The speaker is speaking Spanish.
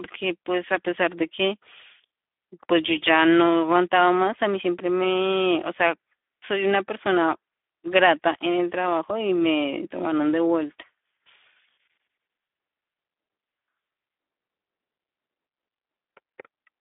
porque pues a pesar de que pues yo ya no aguantaba más, a mí siempre me, o sea, soy una persona grata en el trabajo y me tomaron de vuelta.